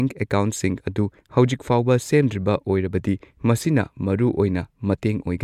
ꯑꯦꯀꯥꯎꯟꯠꯁꯤꯡ ꯑꯗꯨ ꯍꯧꯖꯤꯛ ꯐꯥꯎꯕ ꯁꯦꯝꯗ꯭ꯔꯤꯕ ꯑꯣꯏꯔꯕꯗꯤ ꯃꯁꯤꯅ ꯃꯔꯨꯑꯣꯏꯅ ꯃꯇꯦꯡ ꯑꯣꯏꯒꯅꯤ